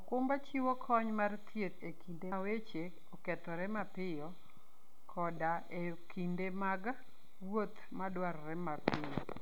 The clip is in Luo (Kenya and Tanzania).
okumba chiwo kony mar thieth e kinde weche okethore mapiyo, koda e kinde mag wuoth madwarore mapiyo.